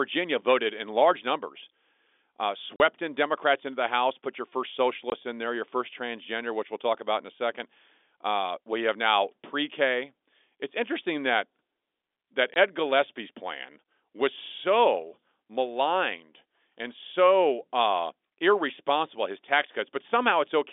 Virginia voted in large numbers, uh, swept in Democrats into the House, put your first socialist in there, your first transgender, which we'll talk about in a second. Uh, we have now pre K. It's interesting that that Ed Gillespie's plan was so maligned and so uh, irresponsible, his tax cuts, but somehow it's okay